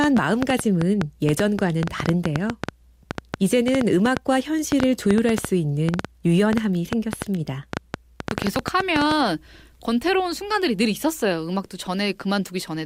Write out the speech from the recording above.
마음가짐은 예전과는 다른데요. 이제는 음악과 현실을 조율할 수 있는 유연함이 생겼습니다. 계속하면 권태로운 순간들이 늘 있었어요. 음악도 전에 그만두기